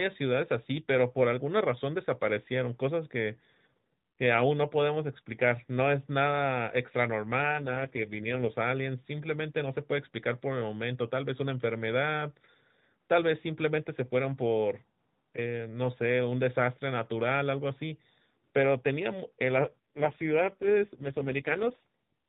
ciudades así, pero por alguna razón desaparecieron, cosas que, que aún no podemos explicar. No es nada extra normal, nada que vinieron los aliens, simplemente no se puede explicar por el momento, tal vez una enfermedad Tal vez simplemente se fueron por, eh, no sé, un desastre natural, algo así. Pero tenía, eh, las ciudades mesoamericanas